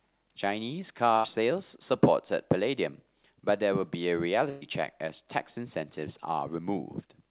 Chinese car sales supported palladium but there will a reality check as tax incentives are removed